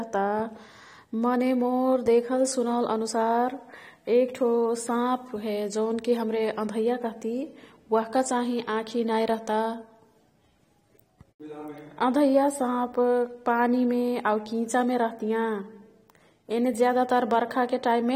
रह्ता। मने मोर् देखल सुनल अनुसार एक ठो साँप हे। जौंनकि हाम्रे अंधैया कहती वह्का चाहिं आँखी नाइँ रह्ता। अंधैया साँप पानीमे आऊ किंचामे रह्तियाँ। एने ज्यादातर बर्खा के टाइम मे